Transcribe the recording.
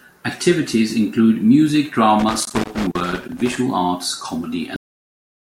Activities include music, drama, spoken word, visual arts, comedy and